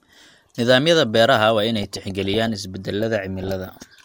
Nidaamyada beeraha waa inay tixgeliyaan isbedelada cimilada.